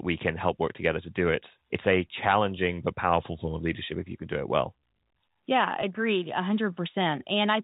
we can help work together to do it it's a challenging but powerful form of leadership if you can do it well yeah agreed 100% and i